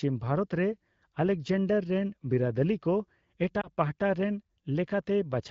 ᱵᱷᱟᱨᱚᱛ ᱨᱮ ᱟᱞᱮᱠᱡᱟᱱᱰᱟᱨ ᱨᱮᱱ ᱵᱤᱨᱟᱹᱫᱟᱹᱞᱤ ᱠᱚ ᱮᱴᱟᱜ ᱯᱟᱦᱴᱟ ᱨᱮᱱ ᱞᱮᱠᱟᱛᱮᱭ ᱵᱟᱪᱷᱟᱣ